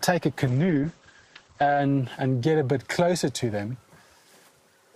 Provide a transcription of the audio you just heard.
take a canoe and, and get a bit closer to them.